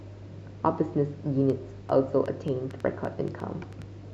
all business units also attained record income